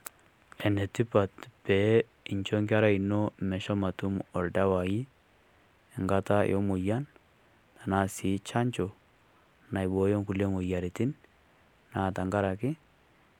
Enetipat pee incho nkerai ino meshomo atum oldawai nkata e moyian, anaa sii chanjo naibooyo kulie moyiaritin, naa tenkaraki,